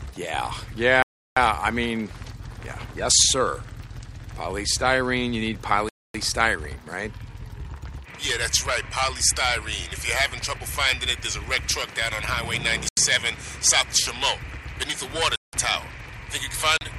Yeah, yeah, I mean, yeah, yes, sir. Polystyrene, you need polystyrene, right? Yeah, that's right, polystyrene. If you're having trouble finding it, there's a wreck truck down on Highway 97, south of Chemult, beneath the water tower. Think you can find it?